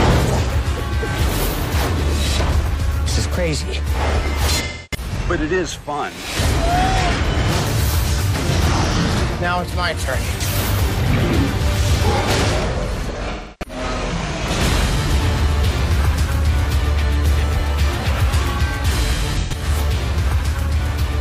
This is crazy. But it is fun. Now it's my turn.